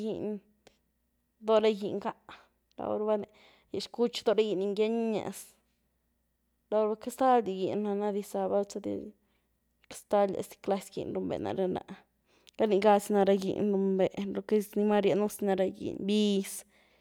giny, dóh ra giny ngá raw rabá ni, giny xkutx dóh ra giny nii ngýanias, queity ztaldy giny nánah dixza val zety, queity ztaldiaz di clazy giny riunbé’ naré nah, rá nëh gá zy nara giny në’riunbé, lo que es ni máru rienynuu gus ni na ra giny biz,